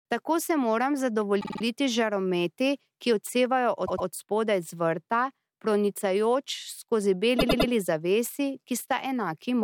Tako se moram zadovoljiti z žarometi, ki odsevajo od spodaj z vrta, pronicajoč skozi beli zavesi, ki sta enaki